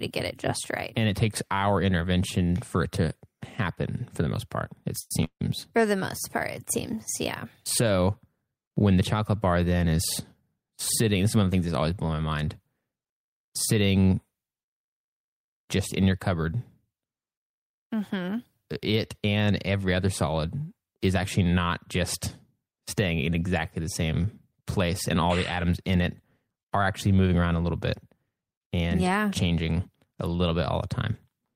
to get it just right. And it takes our intervention for it to happen for the most part, it seems. For the most part, it seems, yeah. So when the chocolate bar then is sitting, this is one of the things that's always blown my mind sitting just in your cupboard, mm-hmm. it and every other solid is actually not just staying in exactly the same place and all the atoms in it are actually moving around a little bit and yeah. changing a little bit all the time.